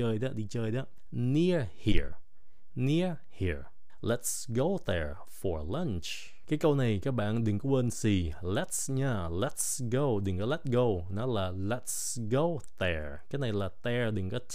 chơi đó, đi chơi đó. Near here. Near here. Let's go there for lunch. Cái câu này các bạn đừng có quên xì let's nha, let's go, đừng có let go, nó là let's go there. Cái này là there, đừng có